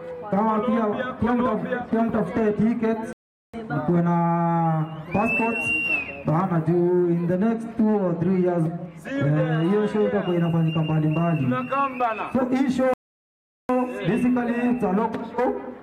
kama pia kama mtafute tickets, mkuwe na passports maana juu in the next two or three years eh, hiyo uh, show itakuwa inafanyika mbalimbali. So hii show basically it's a local show